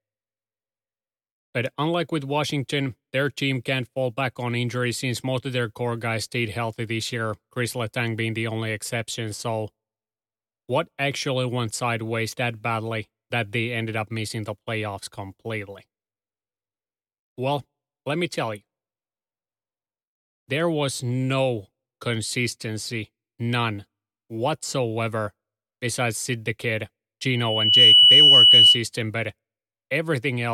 But unlike with Washington, their team can't fall back on injuries since most of their core guys stayed healthy this year, Chris Letang being the only exception. So, what actually went sideways that badly that they ended up missing the playoffs completely? Well, let me tell you. There was no consistency, none whatsoever, besides Sid the Kid, Gino, and Jake. They were consistent, but everything